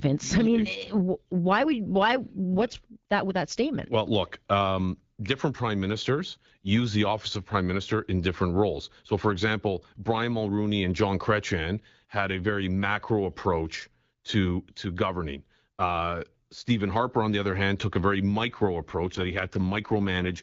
Vince. I mean, eh, why would why? What's that with that statement? Well, look. Um different prime ministers use the office of prime minister in different roles. So, for example, Brian Mulroney and John Chrétien had a very macro approach to to governing. Uh, Stephen Harper, on the other hand, took a very micro approach that he had to micromanage